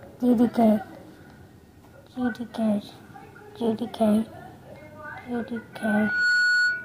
GDK, GDK, GDK, GDK,